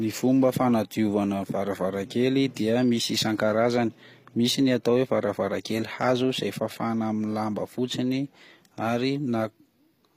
Ny fomba fanadiovana varavarakely dia misy isan-karazany, misy ny atao hoe varavaran-kely hazo izay fafana amin'ny lamba fotsiny, ary na